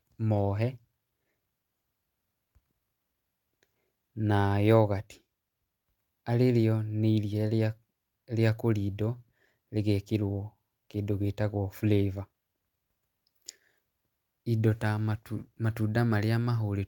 mohe, na yoghurt , arĩ rĩo nĩ iria rĩa kũrindwo, rĩgekĩrwo kĩndũ gĩtagwo flavour, indo ta matunda marĩa mahũrĩtwo